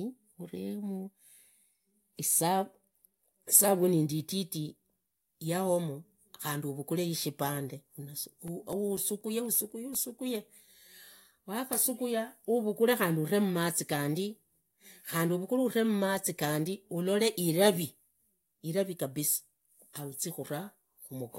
uremuu isa isavuni indititi ya omo khandi uvugure yashibande khandi usuguye usaguye usuguye wakhusuguya, uvuguree khandi uvee mumazi gandi, khandi uvugule uremumazi gandi ulole iravii, iravii kabisa bauzie khuraa khumagoye.